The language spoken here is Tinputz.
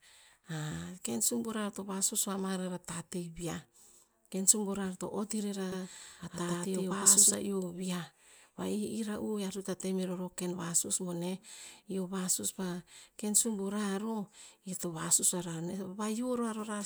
ken sumburar to vasus ama rar a tateh viah, ken sumburar to ott irer a- atateh, o vasus va'i o vi'ah. Va'i era'u ear ita teh aror o ken vasus boneh. I o vasus pa ken sumbu rar roh, ir to vasus aro rar